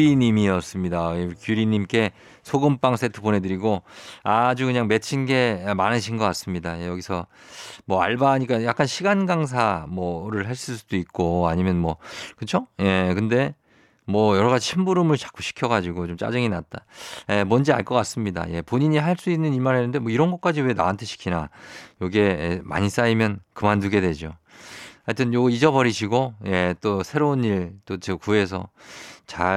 님이었습니다. 규리 님께 소금빵 세트 보내드리고 아주 그냥 맺힌 게 많으신 것 같습니다. 예, 여기서 뭐 알바하니까 약간 시간 강사 뭐를 했을 수도 있고 아니면 뭐, 그렇죠 예, 근데 뭐 여러 가지 심부름을 자꾸 시켜가지고 좀 짜증이 났다. 예, 뭔지 알 것 같습니다. 예, 본인이 할 수 있는 일만 했는데 뭐 이런 것까지 왜 나한테 시키나. 요게 예, 많이 쌓이면 그만두게 되죠. 하여튼 요거 잊어버리시고 예, 또 새로운 일 또 구해서 잘